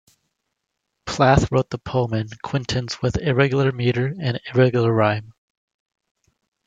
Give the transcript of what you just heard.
Plath wrote the poem in quintains with irregular meter and irregular rhyme.